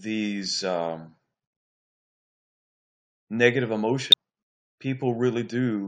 these um, negative emotions, people really do